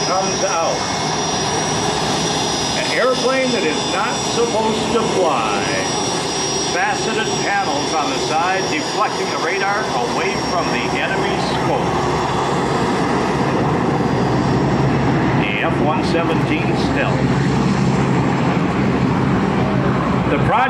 comes out. An airplane that is not supposed to fly. Faceted panels on the side deflecting the radar away from the enemy's scope. The F-117 Stealth